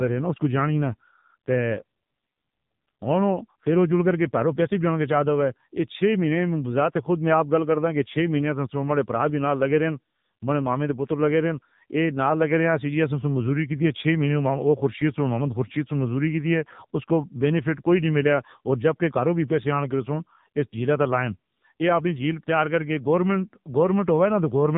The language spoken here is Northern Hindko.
دے رہے ہے، نا اسکو جانی نا تے اور پھر او جوڑ کر کے پیروں پے سے یہ چھے مہینے میں گجرات کے خود میں آپ غلط کر دے کے چھے مہینے؟ یہ نا لگ رہا ہے سی جی ایس میں مزدوری کی تھی۔ چھہ مہینے او خورشید کی تھی، ہے اسکو بینیفٹ کوئی نہیں ملے گا اور جب کے کرو بھی پے لائن یہ اپنی جیل تیار کر کے گورنمنٹ گورنمنٹ ہوگا نا دی